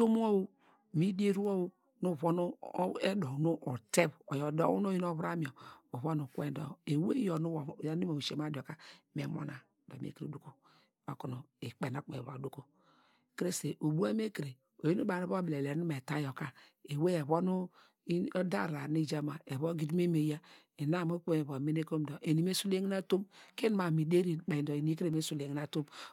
wor, mi dier wor nu uvon nu edu̱w nu otev uva kwe, oyo eduw nu oyi ovram yor ewey nu me duko yor ka me mina dor me kuru von ubo nu ikpeiny evon me duko, ma nu unai obilele nu eni me ta yor ka ewey evon ide arar na evan me ya dor eni me sulene atomn ku inu mam mi deri kpeny dor eni kere me sulene